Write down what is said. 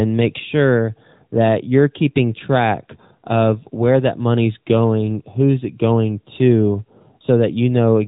make sure that you're keeping track of where that money's going, who's it going to, so that you know